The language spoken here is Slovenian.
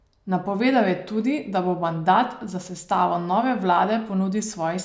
Napovedal je tudi, da bo mandat za sestavo nove vlade ponudil svoji